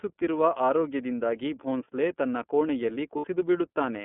ಕ್ಷೀಣಿಸುತ್ತಿರುವ ಆರೋಗ್ಯದಿಂದಾಗಿ ಭೋಂಸ್ಲೆ ತನ್ನ ಕೋಣೆಯಲ್ಲಿ ಕುಸಿದು ಬೀಳುತ್ತಾನೆ.